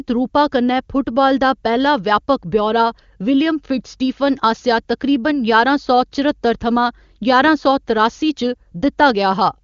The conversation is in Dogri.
रूपा कन्नै फुटबाल दा पैह्‌‌ला व्यापक ब्यौरा विलियम फिट्ज स्टीफन आसेआ तकरीबन ञारां सौ चरत्तर थमां ञारां सौ तरासी च दित्ता गेआ हा।